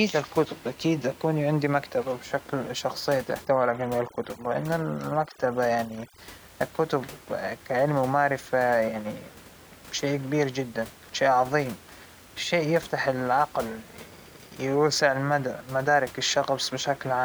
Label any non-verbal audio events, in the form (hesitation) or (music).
اختار المكتبة الشخصية ل (hesitation) فكرة أنه يكون عندى جميع الكتب المكتوبة لين الحين، هذى لحالها فكرة مؤثرة جداً جداً، أنه انت بتمتلك كل المعلومات المكتوبة، أعتقد أن راح أكون أثرى شخص